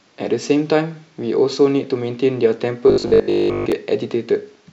at the same time we also need to maintain their temper so that they won't get agitated